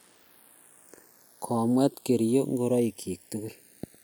Komwet Kerio ngoroik chik tugul.